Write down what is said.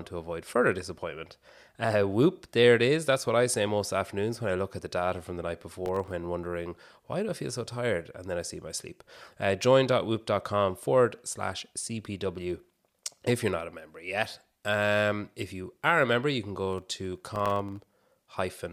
to avoid further disappointment. Uh, whoop, there it is. That's what I say most afternoons when I look at the data from the night before when wondering, why do I feel so tired? And then I see my sleep. Uh, join.whoop.com forward slash CPW if you're not a member yet. Um, if you are a member, you can go to com hyphen